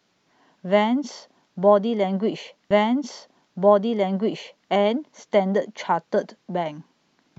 Vans Body Language and Standard Chartered Bank